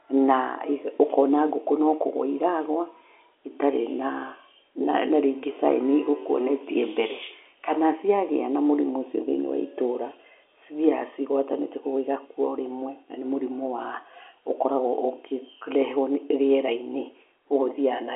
na ũkona ngũkũ no kũgũa iragua itarĩ na rĩngĩ caĩni igũkwonetie mbere, kana ciagĩa na mũrimũ ũcio thĩiniĩ wa ĩtũra cithiaga cigwatanĩtie, koguo igakua o rĩmwe, na nĩ mũrimũ wa ũkoragwo ũkĩrehwo rĩera-inĩ, koguo ũthiaga na